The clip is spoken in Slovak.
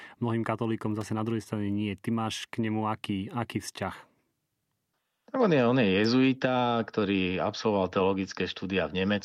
mnohým katolíkom zase na druhej strane nie. Ty máš k nemu aký, aký vzťah? on je, on je jezuita, ktorý absolvoval teologické štúdia v Nemecku